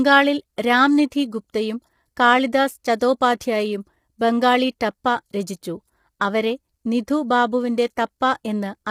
ബംഗാളിൽ രാംനിധി ഗുപ്തയും കാളിദാസ് ചതോപാധ്യായും ബംഗാളി ടപ്പ രചിച്ചു, അവരെ നിധു ബാബുവിന്റെ തപ്പ എന്ന്